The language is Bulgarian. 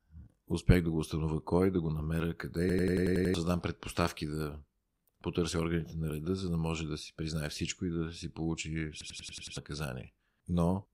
Успях да го установя кой, да го намеря къде създам предпоставки да потърси органите на реда, за да може да си признае всичко и да си получи наказание. Но,